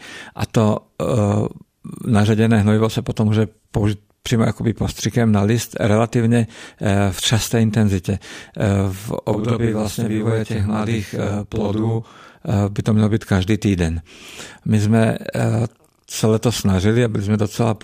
a to naředěné hnojivo se potom může použít přímo jakoby postřikem na list relativně v časté intenzitě. V období vlastně vývoje těch mladých plodů Eh, by to mělo být každý týden. My jsme celé eh, to snažili a byli jsme docela